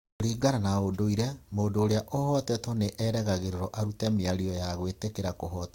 Kũringana na ũndũire, mũndũ ũrĩa ũhootetwo nĩ erĩgagĩrĩrũo arute mĩario ya gwĩtĩkĩra kũhootwo